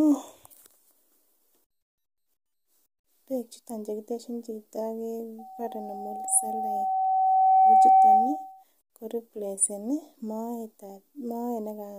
bek chuton kiteshin Chito kebare nemolsis akochuton ko repleseninmoet began